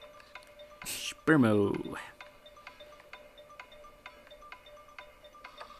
Spermo.